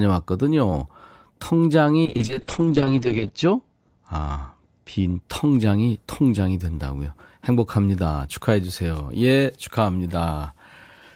다녀왔거든요. 통장이 이제 통장이 되겠죠? 아, 빈 통장이 통장이 된다고요. 행복합니다. 축하해주세요. 예, 축하합니다.